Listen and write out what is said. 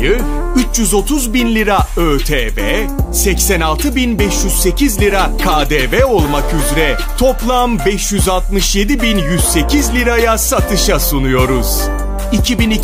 330 bin lira ÖTV, 86.508 lira KDV olmak üzere toplam 567.108 liraya satışa sunuyoruz.